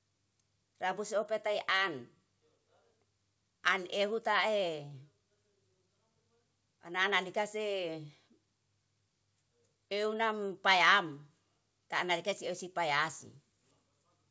rabu sopete an, an ehu tae ana-ana likase eu nam paiam kanalika si osi pae asi